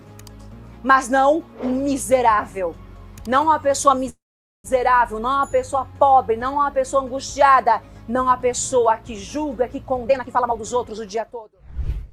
Mas não um miserável. Não uma pessoa miserável, não uma pessoa pobre, não uma pessoa angustiada, não uma pessoa que julga, que condena, que fala mal dos outros o dia todo.